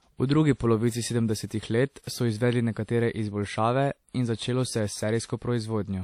V drugi polovici sedemdesetih let so izvedli nekatere izboljšave in začelo se je s serijsko proizvodnjo.